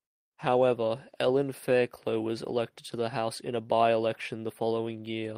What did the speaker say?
However, Ellen Fairclough was elected to the House in a by-election the following year.